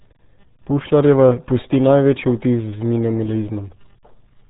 Pušlarjeva pusti največji vtis z minimalizmom.